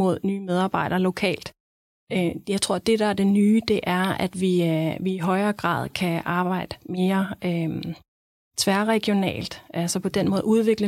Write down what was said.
imod nye medarbejdere lokalt. Øh, jeg tror, at det, der er det nye, det er, at vi, øh, vi i højere grad kan arbejde mere øh, tværregionalt, altså på den måde udvikle